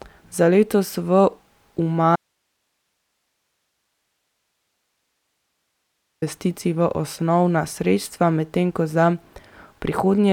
Za letos v Umarju investicij v osnovna sredstva, medtem ko za prihodnje